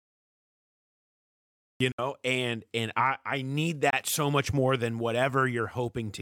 You know, and and I I need that so much more than whatever you're hoping to